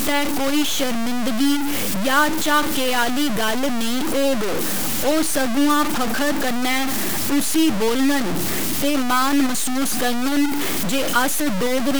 कोई शर्मिंदगी या झाके आह्‌ली गल्ल नेईं होग ओह् सगुआं फखर कन्नै उसी बोलङन ते मान मसूस करङन जे अस डोगरे